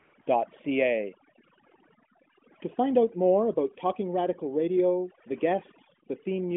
To find out more about Talking Radical Radio, the guests, the theme